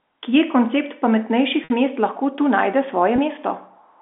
Kje koncept pametnejših mest lahko tu najde svoje mesto?